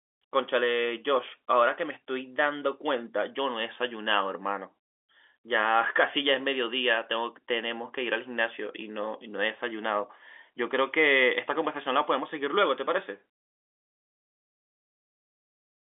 cónchale, Josh, ahora que me estoy dando cuenta, yo no he desayunado, hermano. Ya casi ya es mediodía, tengo, tenemos que ir al gimnasio y no, y no he desayunado. Yo creo que esta conversación la podemos seguir luego, ¿te parece?